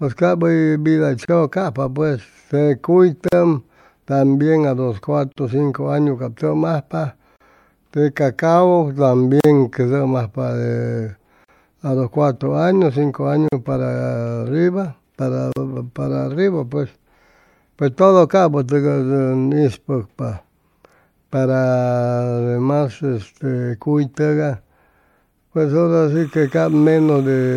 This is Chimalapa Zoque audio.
pues cap hʉy vida hʉy tzʉcajpa pues te cuytʉm tambien a los cuatro cinco añu cap tʉm ajpa te cacao tambien tʉm ajpa de a los cuatro añu cinco añu para arriba para arriba pues pero todo capʉ tʉgay ʉn ispʉcpa para demas cuytʉgay pues ora si que cap menos